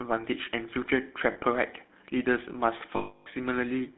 advantage and future tripartite leaders must forge similarly